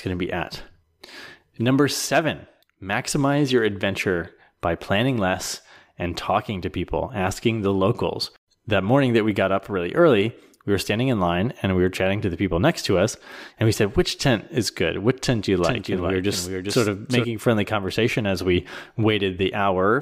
going to be at. Number seven, maximize your adventure by planning less and talking to people, asking the locals that morning that we got up really early, we were standing in line and we were chatting to the people next to us and we said which tent is good which tent do you like and we were just sort of making friendly conversation as we waited the hour